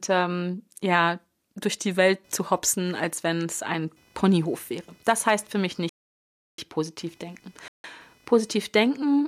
ähm, ja, durch die Welt zu hopsen, als wenn es ein Ponyhof wäre. Das heißt für mich nicht positiv denken. Positiv denken